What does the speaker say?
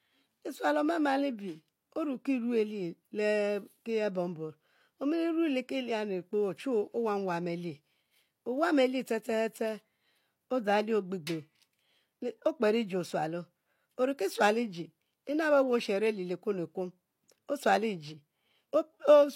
lisual omama aruki mli le abombon, omiliiu le kiliani kpoo ochu owawan e ki, owamo li ste ste ste, odzang li ogbegbe okper iji osualo ogriki sual iji e'nabe weh ogbebribayi likuom likuom, osual